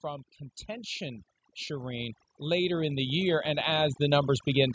from contention, Charean, later in the year. And as the numbers begin